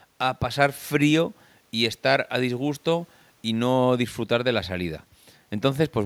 a pasar frío y estar a disgusto y no disfrutar de la salida. Entonces, pues